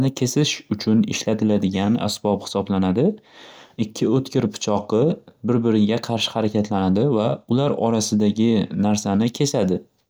kesish uchun ishlatiladigan asbob xisoblanadi. Ikki o'tkir pichoqi bir biriga qarshi xarakatlanadi va ular orasidagi narsani kesadi.